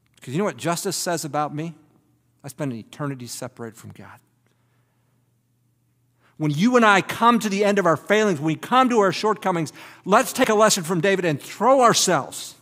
Because you know what justice says about me? I spend an eternity separated from God. When you and I come to the end of our failings, when we come to our shortcomings, let's take a lesson from David and throw ourselves